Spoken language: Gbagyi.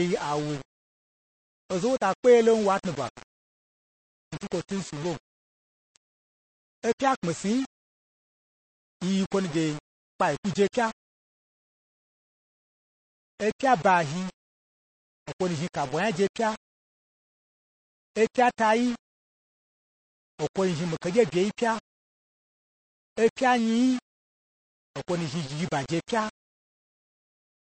yi awo, oza n wo ta kpeye lon wa tnubwa kna, n twukwo twu n su ɓo. Opya kpmisniyi, yi yii kwo nu ge kpawyi kwuje pya, opya bayi okwo nu zhni kabwa nyaje pya, opya tayi, okwo nu zhni mii keye byeyi pya, opya nyiyi, okwo nu zhni zhi baje pya,